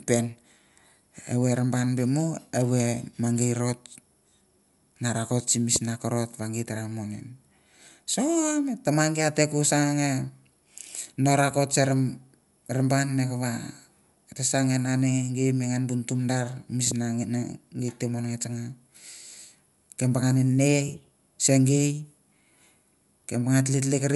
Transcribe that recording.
pen evoi e raban be mo evoi me ngei rot na rakot sim misna korot ngei tara mon en. So e tama gi ate ko sa nge no' rakot se raban ne gei te mon nge tsanga ke bang nenei se gei, ke banga tletle kerei